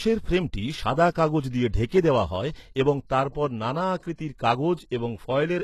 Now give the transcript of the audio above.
ফ্রেমটি সাদা কাগজ দিয়ে ঢেকে দেওয়া হয় এবং তারপর নানা আকৃতির কাগজ এবং ফয়েলের